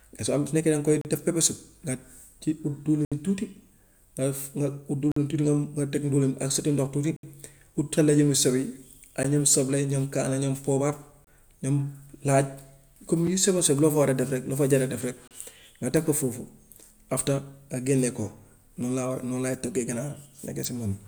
soo am su nekkee danga koy def pepesu nga kii ut diwlin tuuti nga nga ut diwlin tuuti nga nga teg diwlin bi ak sotti ndox tuuti, ut ay ñoom soble, ñoom kaane, ñoom poobar, ñoom laaj comme yu sew a sew loo fa war a def rek loo fa jar a def rek nga def ko foofu after nga génnee ko noonu laa war noonu laay toggee ganaar su nekkee si man.